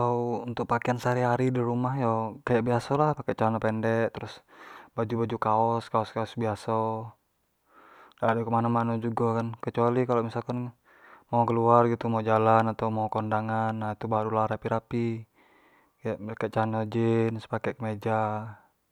kalo untuk pakaian sehari-hari dirumah yo kek biaso lah pake celano pendek, terus baju-baju kaos biaso, dak ado kemano-mano jugo kan kecuali kalo misalkan mau keluar gitu mau jalan atau mau kondangan nah itu baru keluar rapi-rapi, kayak make celano jeans, pake kemeja,